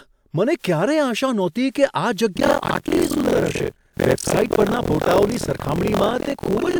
મને ક્યારેય આશા નહોતી કે આ જગ્યા આટલી સુંદર હશે. વેબસાઈટ પરના ફોટાઓની સરખામણીમાં તે ખૂબ જ